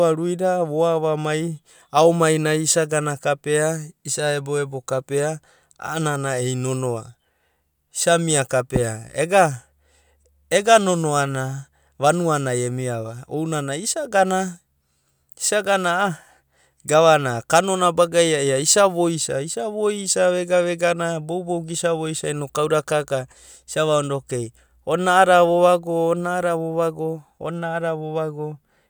ava rui da, vo avanea isa ava kapea isa mia kapea, ega nono ana vanua nai emia ava ounanei isa gana, isa gana a’a kana baga ia ia isa voi, na noku kau da isa vaonada, onina a’anana vo vagoi a, onina a’aenana vo vagovago, onina a’a kepa’ana v ova goia.